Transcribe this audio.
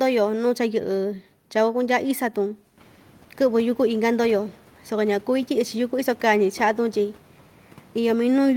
ndoyo nu cha‑yɨ'ɨ cha kuakundya isa‑tun kɨ'vɨ yúku inka ndoyo soko ñakuvi tyi'i‑chi yúku iso kaa‑ñi cha'a‑tun tyi iyo minu